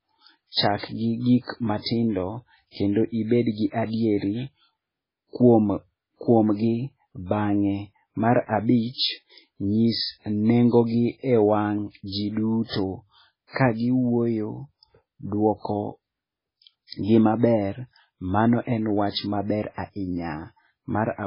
Chak gi gik matindo kendo ibed gi adieri kuom kuom gi bang'e. Mar abich, nyis nengo gi e wang' ji duto. Ka gi wuoyo, duoko gi maber mano en wach maber ahinya. Mar